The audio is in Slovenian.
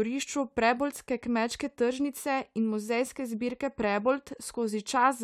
prizorišču preboldske kmečke tržnice in muzejske zbirke Prebold skozi čas